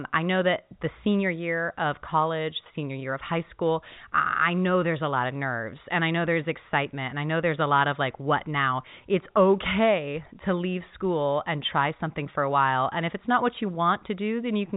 I know that the senior year of college, senior year of high school, I know there's a lot of nerves and I know there's excitement and I know there's a lot of like what now. It's okay to leave school and try something for a while. And if it's not what you want to do, then you can